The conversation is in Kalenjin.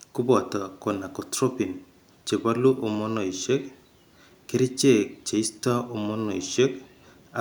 ko boto gonadotropin che bolu homonoisiek , kerichek che isto homonoisiek